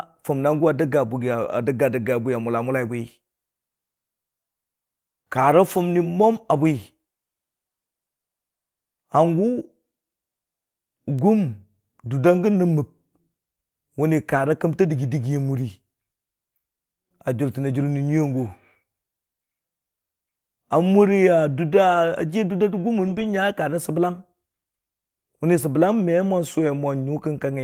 funna gʊ a dəgga dəgga bwi a mʊla mʊla bwi ka rə funni mwam a bwi hangʊ gʊm dur da gən nən məb, wʊni ka rə kənta dəggi dəggi a muri, a jʊrtən jʊr nən nyuiya gʊ, a muriya dur da, a jiya dur gʊmmən bən nya ka rə səblang mənni səblang me mo sʊwe mo, nyu kəngkangngi